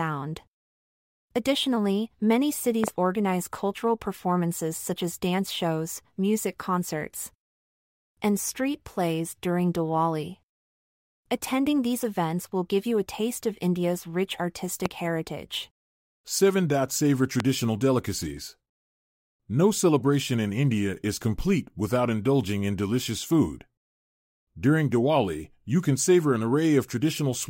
sound. Additionally, many cities organize cultural performances such as dance shows, music concerts, and street plays during Diwali. Attending these events will give you a taste of India's rich artistic heritage. 7. Savor traditional delicacies. No celebration in India is complete without indulging in delicious food. During Diwali, you can savor an array of traditional